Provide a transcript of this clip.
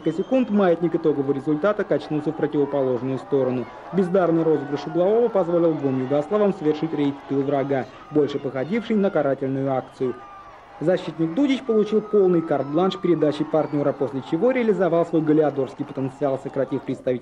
секунд маятник итогового результата качнулся в противоположную сторону. Бездарный розыгрыш углового позволил двум югославам совершить рейд в тыл врага, больше походивший на карательную акцию. Защитник Дудич получил полный карт-бланш передачи партнера, после чего реализовал свой галиадорский потенциал, сократив представительство